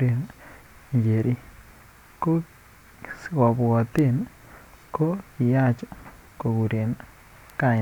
Njeri ko sikobwotwn ko kiyach kokuren